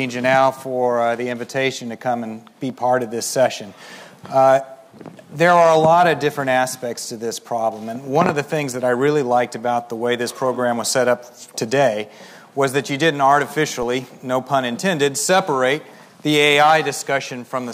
Dean Janow for uh, the invitation to come and be part of this session. Uh, there are a lot of different aspects to this problem. And one of the things that I really liked about the way this program was set up today was that you didn't artificially, no pun intended, separate the AI discussion from the